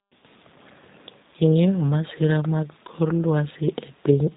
ing'eyo masira mag kor lwasi e piny